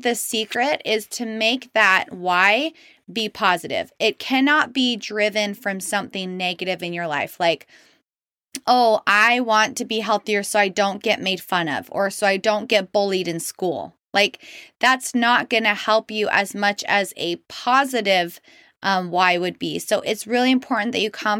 the secret is to make that why be positive. It cannot be driven from something negative in your life, like, oh, I want to be healthier so I don't get made fun of or so I don't get bullied in school. Like, that's not going to help you as much as a positive um, why would be. So, it's really important that you come